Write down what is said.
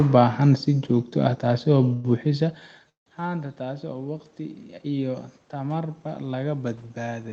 baahnaan in si joogto ah loo buuxiyo haanta taas oo waqti iyo tamarba laga badbaadi